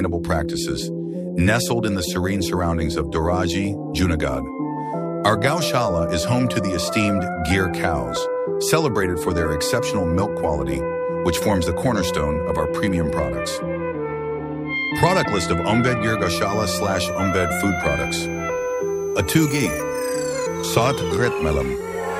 practices, nestled in the serene surroundings of Dhoraji, Junagadh. Our Gaushala is home to the esteemed Gir cows, celebrated for their exceptional milk quality, which forms the cornerstone of our premium products product list of Umbed Yurgashala slash Omved food products. Atugi, Saat Gritmelam,